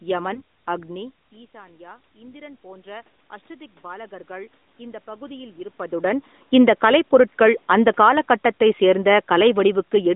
யமன், அக்னி, ஈசான்யா, இந்திரன் போன்ற அஷ்டதிக்பாலகர்கள் இந்தப் பகுதியில் இருப்பதுடன் இந்தக் கலைப்பொருட்கள் அந்தக் காலகட்டத்தைச் சேர்ந்த கலை வடிவுக்கு